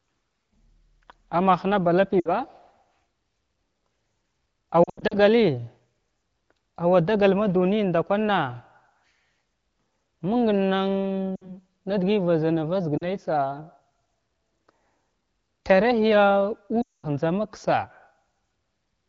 amma həna ba lapi ba awwa dagaləy awwa dagal ma dunəyən ndakwanya məng nan na dgya vazana vaza naytsa rarihaya uddah njza ma ksa